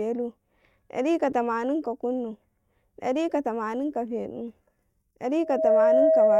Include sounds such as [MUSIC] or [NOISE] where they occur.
belu [NOISE] ,ɗarika tamanin ka kunnu, ɗarika tamanin ka feɗu, ɗarika tamanin baɗu.